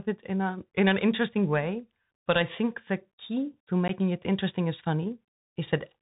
of it in a in an interesting way. But I think the key to making it interesting is funny is that